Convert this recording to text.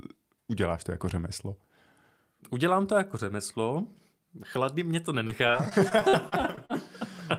uděláš to jako řemeslo? Udělám to jako řemeslo. Chladným mě to nenechá.